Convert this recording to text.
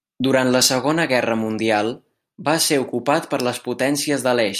Durant la Segona Guerra Mundial, va ser ocupat per les Potències de l'Eix.